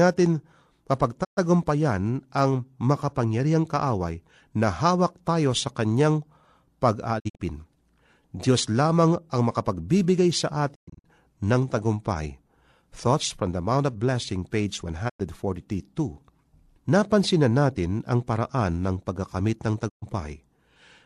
natin mapagtatagumpayan ang makapangyarihang kaaway na hawak tayo sa kanyang pag-aalipin. Diyos lamang ang makapagbibigay sa atin ng tagumpay. Thoughts from the Mount of Blessing, page 142. Napansin na natin ang paraan ng pagkakamit ng tagumpay